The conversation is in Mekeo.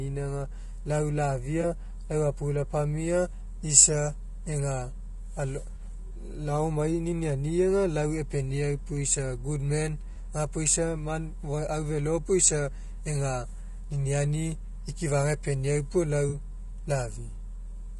aga lau lafia lau apu lapamia isa ega alo laomai niniani aga lau epeniau isa good man gapuo isa aga man fo au felo puo isa aga niniani ikifaga epeniau puo lau lafia.